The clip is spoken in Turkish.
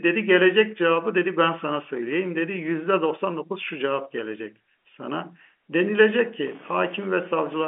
Dedi gelecek cevabı dedi ben sana söyleyeyim dedi. Yüzde 99 şu cevap gelecek sana. Denilecek ki hakim ve savcılarımız